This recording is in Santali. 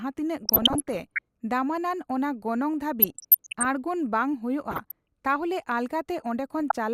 ᱛᱤᱱᱟᱹᱜ ᱜᱚᱱᱚᱝᱛᱮ ᱫᱟᱢᱟᱱ ᱟᱱ ᱚᱱᱟ ᱜᱚᱱᱚᱝ ᱫᱷᱟᱹᱵᱤᱡ ᱟᱲᱜᱳᱱ ᱵᱟᱝ ᱦᱳᱭᱳᱭᱜ, ᱛᱟᱦᱚᱞᱮ ᱟᱞᱜᱟᱛᱮ ᱚᱰᱮ ᱠᱷᱚᱱ ᱪᱟᱞᱟᱣ